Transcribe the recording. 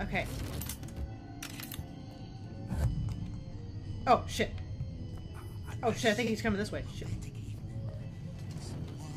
Okay. Oh, shit. Oh, shit, I think he's coming this way. Shit.